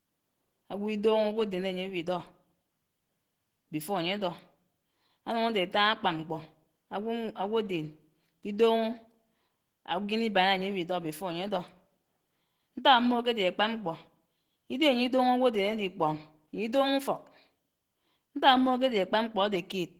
ágwo íduñó ágwodén áyé áwí dó before áyé dó. Anuñ ádé átáá ákpán mkpó ágwodén íduñó ájén íbán áyé w'ídó before áyé dó. Ntáhá mmòhò kédé ákpá mkpó, ídéhé áy'íduñó ágwodén ádé íkpóñ, íduño ufók. Ntáhá ámòhò ké ádé ákpá mkpó ádé kéd;